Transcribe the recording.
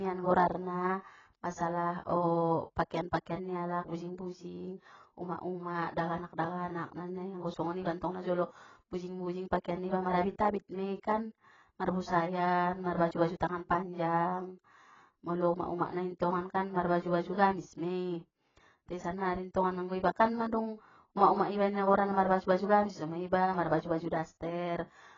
amian golarna, masalah pakean pakean ni alak bujing bujing, umak umak, daganak daganak na ninnai anggo songon iba tong najolo, bujing bujing pakean niba marabit abit mei kan, mar busayan marbaju baju tangan panjang, molo umak umak nai tongan kan mar baju baju gamis mei, te sannari anggo iba kan mandung umak umak iba inda golarna marbaju baju gamis doma iba marbaju baju daster,